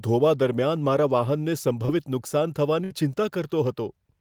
ધોવા દરમિયાન મારા વાહનને સંભવિત નુકસાન થવાની ચિંતા કરતો હતો.